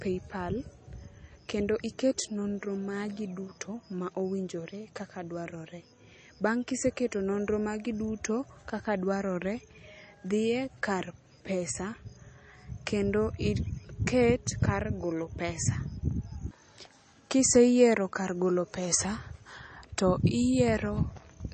PayPal, kendo iket nonro magi duto ma owinjore kaka dwarore. Bang' kiseketo nonro magi duto kaka dwarore, dhiye kar pesa kendo iket kar golo pesa. Kiseyiero kar golo pesa to iyiero